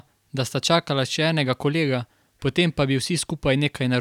da sta čakala še enega kolega, potem pa bi vsi skupaj nekaj